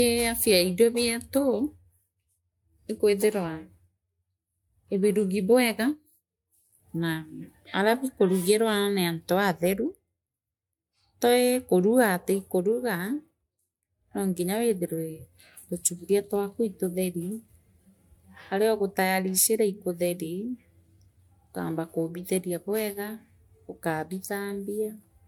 kii afia ye irio bletu ikwithirwa ibirungi bwega naa aria bikurugwa nianthi aatheru twi kunira atuikuruga noonginge withirwe tuchubliana twaku ithitheri ario ugutayarishia ikuttheri ukamba kubitheria bwega ukaabithambia